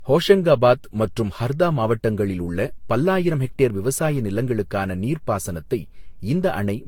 ஹோஷங்காபாத் மற்றும் ஹர்தா மாவட்டங்களில் உள்ள பல்லாயிரம் ஹெக்டேர் விவசாய நிலங்களுக்கான நீர்ப்பாசனத்தை இந்த அணை